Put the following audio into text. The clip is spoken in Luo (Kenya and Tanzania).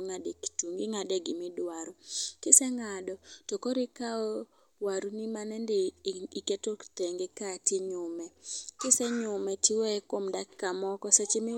ng'ade kitungu, ing'ade gimidwaro. Kiseng'ado to koro ikawo waru manende iketo tenge cha ting'olo ,kisengolo tiwye kuom dakika moko. Seche